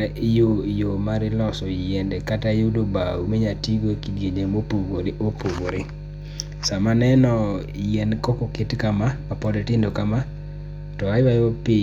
yo mar loso yiende kata yudo bao ma inyalo ti go e kidienje mopogore opogore. Sama aneno yien kaka oket kama, mapod tindo kama to ayuayo